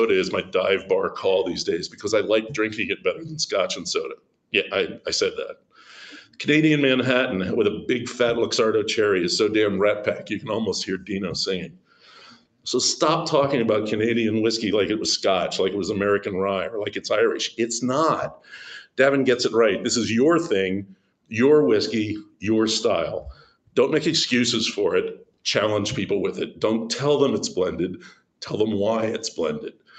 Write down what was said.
is my dive bar call these days because I like drinking it better than scotch and soda. Yeah, I, I said that. Canadian Manhattan with a big fat Luxardo cherry is so damn rat pack you can almost hear Dino singing. So stop talking about Canadian whiskey like it was Scotch, like it was American rye, or like it's Irish. It's not. Davin gets it right. This is your thing your whiskey, your style. Don't make excuses for it. Challenge people with it. Don't tell them it's blended. Tell them why it's blended.